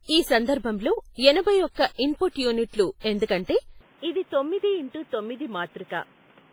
ఈ సందర్భంలో ఎనభై ఒక్క ఇన్ పుట్ యూనిట్లు ఎందుకంటే ఇది తొమ్మిది ఇంటు తొమ్మిది మాతృక.